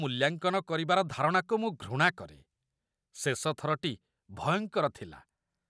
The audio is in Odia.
ପୁନଃମୂଲ୍ୟାଙ୍କନ କରିବାର ଧାରଣାକୁ ମୁଁ ଘୃଣା କରେ ଶେଷ ଥରଟି ଭୟଙ୍କର ଥିଲା।